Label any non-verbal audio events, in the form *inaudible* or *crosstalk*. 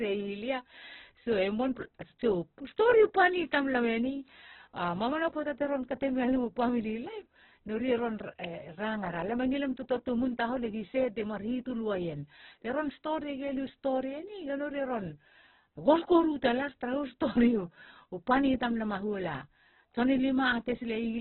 hasei lia. *hesitation* so u stori u pani tamlam eni a mamana pöata te roron kate mia lam u pamili laip, nori e ron *hesitation* rangar alam e ngilina tu töa tu moun tahol egi sei ti mar hitol uaien. Te ron storie gia lia u stori eni, nori e ron gol koru talar, taraha u stori u pani tamlam a huola. A tson ili ema atei silei